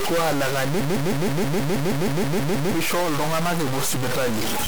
orkuaak lekanisa lemisho iltung'anak epuo sipitali